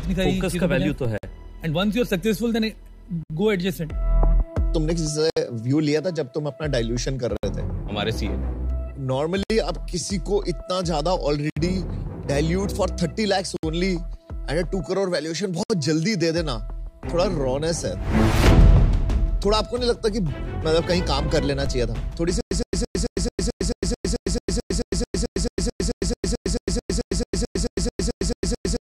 इतनी सारी फोकस का वैल्यू तो है and once you are successful then go adjacent तुमने किसी से व्यू लिया था जब तुम अपना डाइल्यूशन कर रहे थे हमारे सीए नॉर्मली अब किसी को इतना ज्यादा already dilute for thirty lakhs only and a two crore valuation बहुत जल्दी दे देना थोड़ा रॉनेस है थोड़ा आपको नहीं लगता कि मतलब कहीं काम कर लेना चाहिए था थोड़ी सी